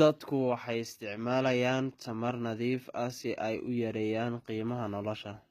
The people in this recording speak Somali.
Dadku waxay isticmaalayaan tamar nadiif ah si ay u yareeyaan qiimaha nolosha.